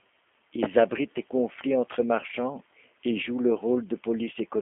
Ils arbitrent les conflits entre marchands et jouent le rôle de police